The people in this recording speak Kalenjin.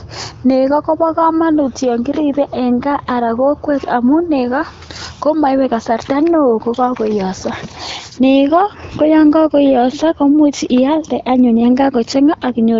Nekoo kobo komonut yon kiribe en gaa anan kokwet, amun nekoo komoibe kasarta newoo kokakoisoo. Nekoo koyon kakoiyosoo koimuch ialdee anyun yon kakochangaa ak inyoru